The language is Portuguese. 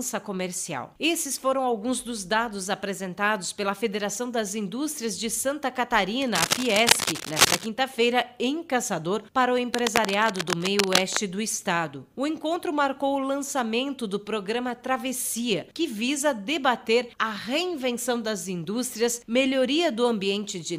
comercial. Esses foram alguns dos dados apresentados pela Federação das Indústrias de Santa Catarina, a Fiesc, nesta quinta-feira em Caçador para o empresariado do meio-oeste do estado. O encontro marcou o lançamento do programa Travessia, que visa debater a reinvenção das indústrias, melhoria do ambiente de